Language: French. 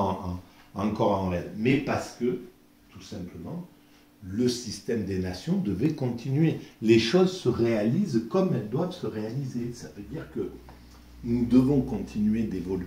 encore en elle, mais parce que, tout simplement, le système des nations devait continuer. Les choses se réalisent comme elles doivent se réaliser. Ça veut dire que nous devons continuer d'évoluer